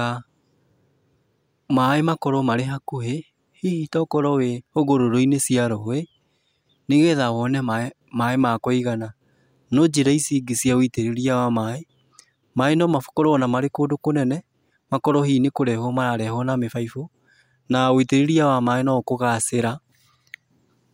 maaĩ makorwo marĩ hakũhĩ, hihi ta ũkorwo wĩ hũgũrũrũ - inĩ cia rũi, nĩgetha wone maaĩ, maaĩ ma kwĩigana, no njĩra ici ingĩ cia wĩitĩrĩria wa maaĩ, maaĩ no makorwo ona marĩ kũndũ kũnene makorwo hihi ona nĩkũrehwo, mararehwo na mĩbaibo na wĩitĩrĩria wa maaĩ no ũkũgacĩra.